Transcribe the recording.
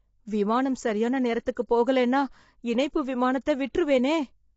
விமானம் சரியான நேரத்துக்குப் போகலேன்னா இணைப்பு விமானத்த விட்ருவேனே.